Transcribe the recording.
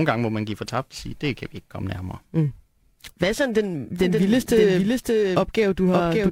gange må man give for tabt og sige, det kan vi ikke komme nærmere. Mm. Hvad er sådan den, den vildeste opgave, du har du er